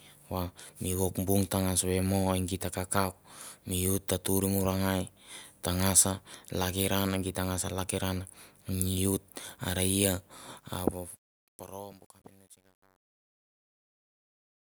va mi wok bung tangas ve mo e git ta kakauk, mi youth ta tuir murangai, tangas a lakiran, git tangas lakiran mi youth are ia a poro bu kapinots kakauk simi komintim ngan